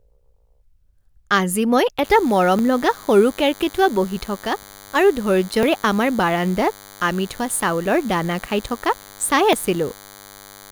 আজি মই এটা মৰমলগা সৰু কেৰ্কেটুৱা বহি থকা আৰু ধৈৰ্য্যৰে আমাৰ বাৰান্দাত আমি থোৱা চাউলৰ দানা খাই থকা চাই আছিলো।